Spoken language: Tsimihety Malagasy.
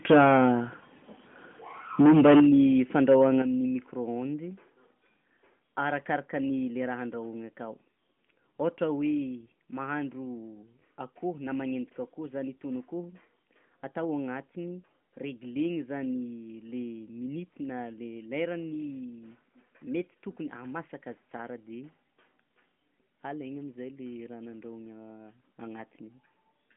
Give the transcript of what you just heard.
tsotsotra momba ny fandrahoana amin'ny micro ondy arakarakany le raha andrahoina akao, ôhatra hoe mahandro akoho na magnendiky akoho na hitogno akoho atao agnatiny regleny zany le minity na le lerany lety tokony ahamasaka azy tsara de alegna amizay le raha nandrahoana agnatiny tao.